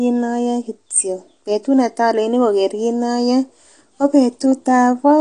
kit noyoe kityo betut netaa olenjini koker kit noyoe ko betut ab